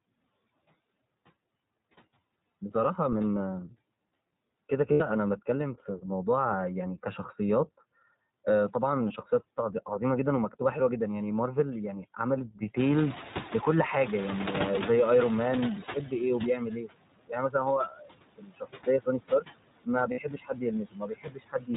بصراحة من كده كده انا بتكلم في موضوع يعني كشخصيات آه، طبعا شخصيات عظ- عظيمه جدا ومكتوبه حلوه جدا يعني مارفل يعني عملت ديتيل لكل حاجه يعني آه، زي ايرون مان بيحب ايه وبيعمل ايه يعني مثلا هو في الشخصيه توني ستارك ما بيحبش حد يلمسه ما بيحبش حد